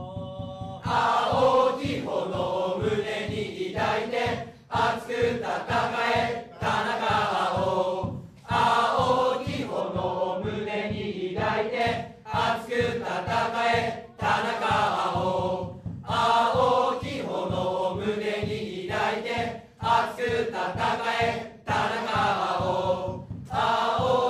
おう青き炎を胸に抱いて熱く戦え田中青青き炎を胸に抱いて熱く戦え田中青青き炎を胸に抱いて熱く戦え